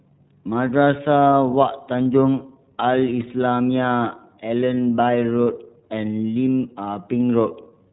Madrasah Wak Tanjong Al Islamiah Allenby Road and Lim Ah Pin Road